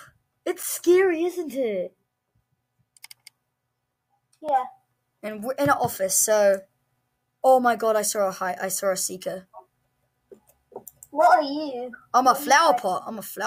It's scary, isn't it? Yeah. And we're in an office, so oh my god, I saw a high I saw a seeker. What are you? I'm a flower pot. I'm a flower